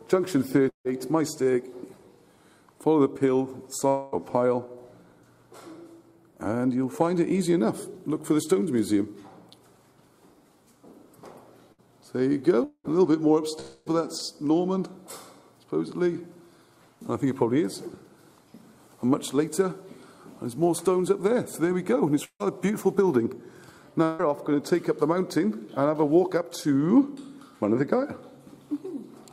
junction 38, Maesteg, Follow the pill, sign, or pile, and you'll find it easy enough. Look for the Stones Museum. So there you go. A little bit more upstairs, but that's Norman, supposedly. I think it probably is. And much later, there's more stones up there. So there we go. And it's rather beautiful building. Now off going to take up the mountain and have a walk up to the Manadagaya.